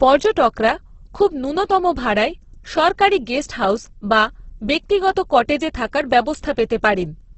পর্যটকরা খুব ন্যূনতম ভাড়ায় সরকারি গেস্টহাউজ বা ব্যক্তিগত কটেজে থাকার ব্যবস্থা পেতে পারেন।